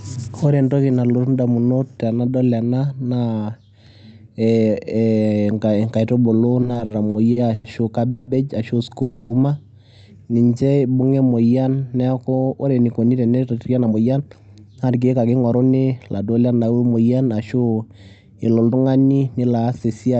Ore entoki nalotu indamunot tenadol ena naa ee ee inka inkaitubulu naatomueyia ashu cabbage ashu skuma, ninche ibung'a emoyian. Neeku ore enikoni tenitori ena muoyian naa irkeek ake ing'oruni iladuo lena moyian ashu elo oltung'ani nelo aas esiai